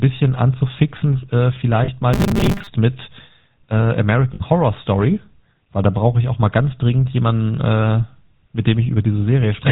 bisschen anzufixen, äh, vielleicht mal demnächst mit äh, American Horror Story, weil da brauche ich auch mal ganz dringend jemanden, äh, mit dem ich über diese Serie sprechen